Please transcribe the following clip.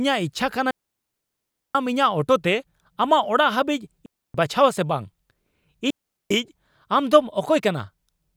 ᱤᱧᱟᱹᱜ ᱤᱪᱪᱷᱟᱹ ᱠᱟᱱᱟ ᱟᱢ ᱤᱧᱟᱹᱜ ᱚᱴᱳ ᱛᱮ ᱟᱢᱟᱜ ᱚᱲᱟᱜ ᱦᱟᱹᱵᱤᱡ ᱵᱟᱪᱷᱟᱣᱟ ᱥᱮ ᱵᱟᱝ ᱾ ᱠᱩᱞᱤᱭᱤᱡ ᱟᱢᱫᱚᱢ ᱚᱠᱚᱭ ᱠᱟᱱᱟ ?